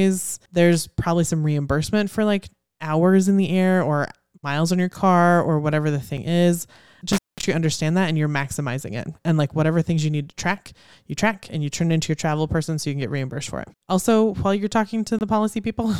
there's probably some reimbursement for like hours in the air or miles on your car or whatever the thing is. Just sure you understand that and you're maximizing it. And like whatever things you need to track, you track and you turn it into your travel person so you can get reimbursed for it. Also, while you're talking to the policy people,